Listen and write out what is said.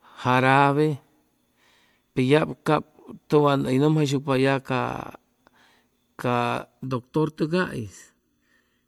jarabe, pe ya cap tʉwan hʉy nʉmjayshucpa ya cay ca doctor tʉgais